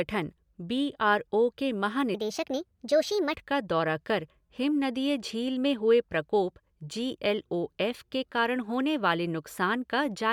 संगठन, B R O के महानिदेशक ने जोशीमठ का दौरा कर हिमनदीय झील में हुए प्रकोप जी एल ओ एफ़ के कारण होने वाले नुकसान का जायज़ा